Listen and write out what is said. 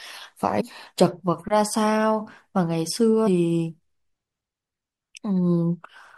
phải chật vật ra sao và ngày xưa thì ừm,